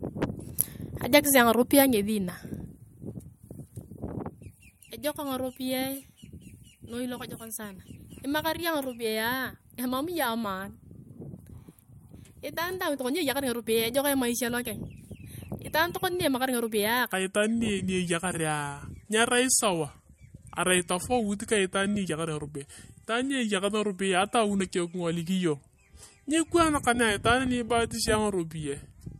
Ajokis angaropiyae ngesi naga, ejok ngaropiyae noi lokojokon saana, imakar iyong ngaropiyae ama iyong amaan itaan daang tokona nia eyakar ngaropiyae ejok emaisha lokeng, itaan tokona nia emakar ngaropiyae ka itaan nia eyakaraa nyarai sawa aria tofaut ka itaan nieyakar ngaropiyae itaan nieyakar ngaropiyae ata awi nakeng kingolik iyong nikwaan ka ana itaan anibatisha ngaropiyae.